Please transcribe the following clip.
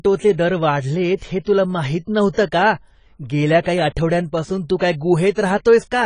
दर वाढलेत हे तुला माहीत नव्हतं का? गेल्या काही आठवड्यांपासून तू काय गुहेत राहतोयस का?